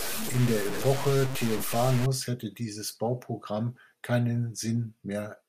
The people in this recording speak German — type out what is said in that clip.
In der Epoche Theophanus hätte dieses Bauprogramm keinen Sinn mehr